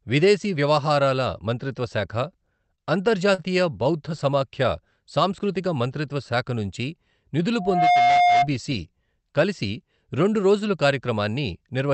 విదేశీ వ్యవహారాల మంత్రిత్వ శాఖ, అంతర్జాతీయ బౌద్ధ సమాఖ్య సాంస్కృతిక మంత్రిత్వ శాఖనుంచి నిధులు పొందుతున్నఐబిసి కలిసి రెండు రోజుల కార్యక్రమాన్ని